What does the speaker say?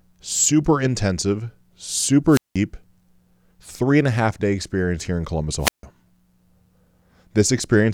super intensive, super deep three and a half day experience here in Columbus, Ohio. This experience,